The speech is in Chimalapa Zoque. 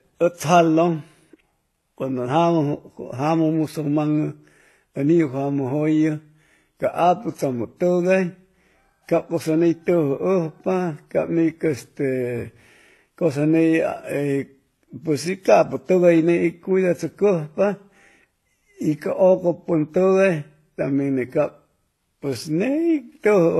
uts jalun cuando un jamus musuman'u u niujamuyu ca aputsamu tugay cab ney cusa u tujuujpa cab ney este cusa ney pues si capu tugay ney uy cuydatsucujpa y ca ucupun tugay tambien ni cab ne tujujpa